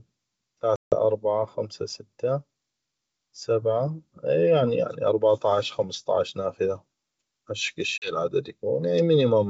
تلاثة اربعه خمسه ستة سبعه أي يعني ارباطعش خمسطعش نافذه هشكل شي العدد يكون يعني ميني مام